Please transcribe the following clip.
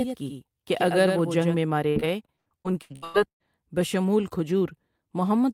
کی کہ اگر وہ جنگ ًمیں مارے گئے ان کی دولت بشمول کھجور محمد